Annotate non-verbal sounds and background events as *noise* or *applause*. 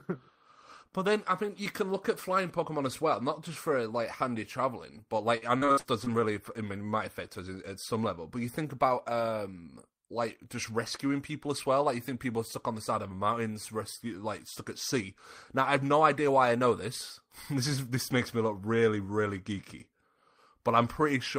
But then I mean, you can look at flying Pokemon as well, not just for like handy traveling, but like I know it doesn't really, I mean, it might affect us at some level. But you think about um like just rescuing people as well. Like you think people are stuck on the side of mountains, rescue like stuck at sea. Now I have no idea why I know this. *laughs* this is this makes me look really really geeky, but I'm pretty